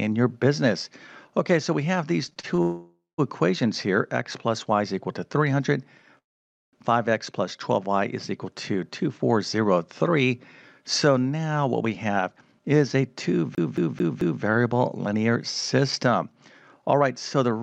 in your business. Okay, so we have these two equations here, x plus y is equal to 300, 5x plus 12y is equal to 2403. So now what we have is a two variable linear system. All right, so the rest of